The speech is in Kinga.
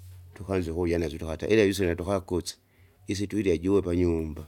tukanza ukurya nasyo tukate ile liso natukakuse, isi tuirya juwe panyumba.